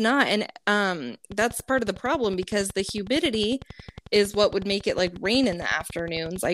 not. And um that's part of the problem because the humidity is what would make it like rain in the afternoons, I